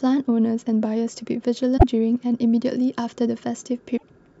plant owners and buyers to be vigilant during and immediately after the festive period